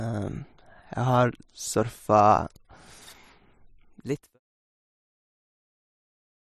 Jeg har surfa litt før, men ikke ikke så veldig